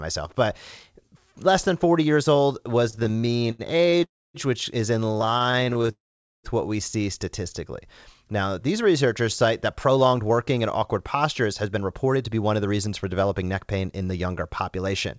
myself. But less than 40 years old was the mean age, which is in line with what we see statistically. Now, these researchers cite that prolonged working and awkward postures has been reported to be one of the reasons for developing neck pain in the younger population.